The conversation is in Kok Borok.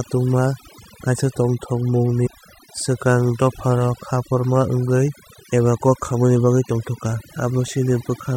khatungma kaisa tongthok mung ni swkang dophra kaphra wngmani eba kok kahamni bagwi tongthokma. Abo chini bwkha